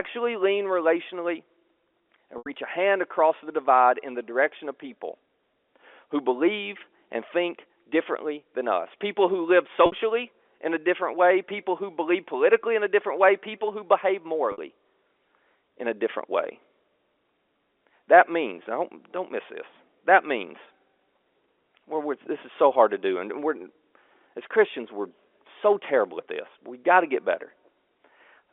actually lean relationally and reach a hand across the divide in the direction of people who believe and think differently than us. People who live socially in a different way, people who believe politically in a different way, people who behave morally in a different way. That means, don't, don't miss this, that means, we're, we're, this is so hard to do. And we're, as Christians, we're so terrible at this. we got to get better.